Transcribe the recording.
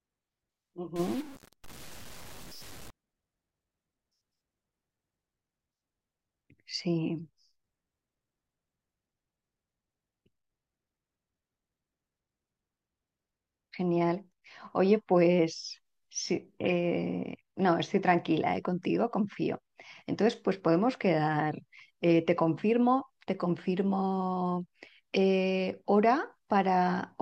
ujú. Sí. Genial. Oye, pues sí, eh, no, estoy tranquila, eh, contigo, confío. Entonces, pues podemos quedar. eh, te confirmo, te confirmo eh, hora para